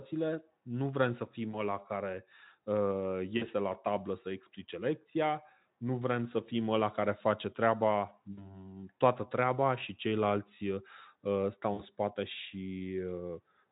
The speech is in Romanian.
Nu vrem să fim la care uh, iese la tablă să explice lecția nu vrem să fim ăla care face treaba, mm, toată treaba și ceilalți uh, uh, stau spate și, uh,